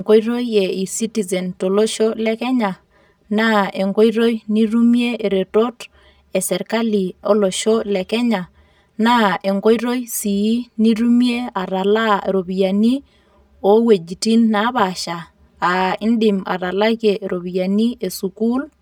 enkoitoi e e-citizen tolosho le kenya, naa enkoitoi nitumie iretot esirkali olosho le Kenya. Naa enkoitoi si nitumie atalaa iropiyiani, owuejiting' napaasha, a iidim atalakie iropiyiani esukuul